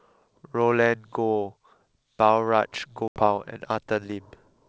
Roland Goh Balraj Gopal and Arthur Lim